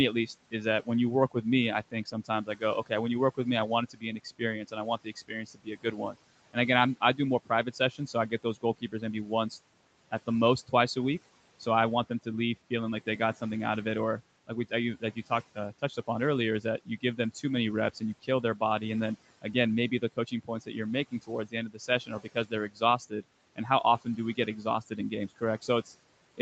at least, is that when you work with me, I think sometimes I go, okay, when you work with me, I want it to be an experience and I want the experience to be a good one. And again, I'm, I do more private sessions, so I get those goalkeepers maybe once at the most twice a week. So I want them to leave feeling like they got something out of it, or like we that you, that you talked uh, touched upon earlier is that you give them too many reps and you kill their body, and then again maybe the coaching points that you're making towards the end of the session are because they're exhausted. And how often do we get exhausted in games? Correct. So it's